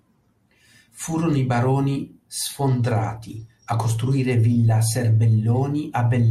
Furono i baroni Sfondrati a costruire villa Serbelloni a